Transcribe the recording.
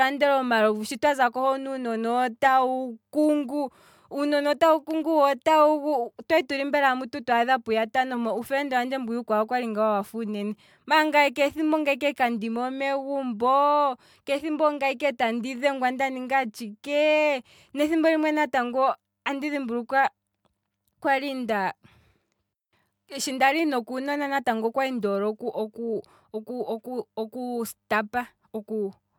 tulandela omalovu, shi twaza ko hono uunona otawu kungu, uunona otawu kungu, twali tuli mbela twaadha puya tano mpo. uufelende wandje mbwiya owali wafa uunene, maala ngaye keethimbo ongaye ike kandili mo megumbo, keethimbo ongaye ike tandi dhengwa nda ninga tshike, nethimbo limwe andi dhimbulukwa shi ndali nokuunona natngo okwali ndoole oku- oku- oku- oku stapa oku